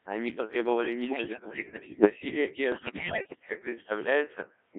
Они потребовали немедленно прекратить насилие и осудили, как представляется,